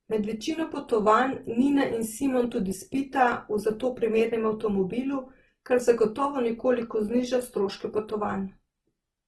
Med večino potovanj Nina in Simon tudi spita v za to primernem avtomobilu, kar zagotovo nekoliko zniža stroške potovanj.